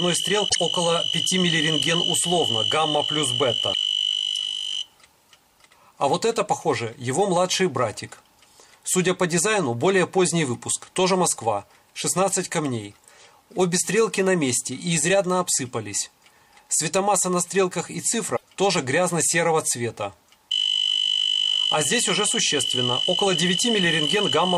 одной стрелкой около 5 миллирентген условно, гамма плюс бета. А вот это, похоже, его младший братик. Судя по дизайну, более поздний выпуск, тоже Москва, 16 камней. Обе стрелки на месте и изрядно обсыпались. Светомасса на стрелках и цифрах тоже грязно-серого цвета. А здесь уже существенно, около 9 миллирентген гамма